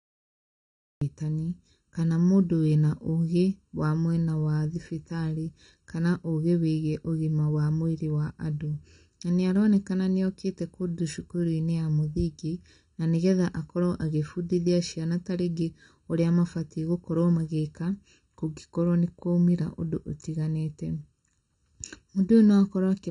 mũrigitani, kana mũndũ wĩna ũũgĩ wa mwena wa thibitarĩ, kana ũũgĩ wĩgiĩ ũgima wa mwĩrĩ wa andũ. Na nĩ aronekana nĩ okĩte kũndũ cukuru-inĩ ya mũthingi, na nĩgetha akorwo agĩbundithia ciana tarĩngĩ ũrĩa mabatiĩ gũkorwo magĩĩka, kũngĩkorwo nĩ kwaumĩra ũndũ ũtiganĩte. Mũndũ no akorwo